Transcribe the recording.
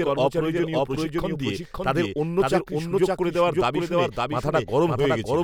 কর্মচারীদের অপ্রয়োজনীয় প্রশিক্ষণ দিয়ে তাদের অন্য চাকরির সুযোগ করে দেওয়ার দাবি শুনে মাথাটা গরম